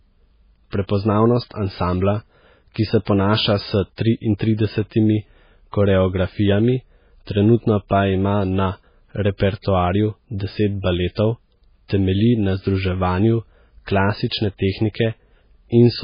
Prepoznavnost ansambla, ki se ponaša s triintridesetimi koreografijami, trenutno pa ima na repertoarju deset baletov, temelji na združevanju klasične tehnike in